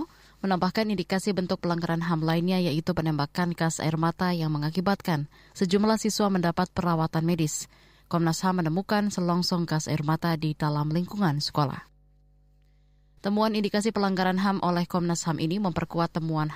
menambahkan indikasi bentuk pelanggaran HAM lainnya yaitu penembakan gas air mata yang mengakibatkan sejumlah siswa mendapat perawatan medis. Komnas HAM menemukan selongsong gas air mata di dalam lingkungan sekolah. Temuan indikasi pelanggaran HAM oleh Komnas HAM ini memperkuat temuan